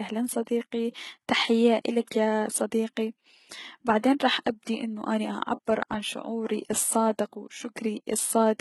اهلا صديقي تحية الك يا صديقي، بعدين راح ابدي انو اني اعبر عن شعوري الصادق و شكري الصادق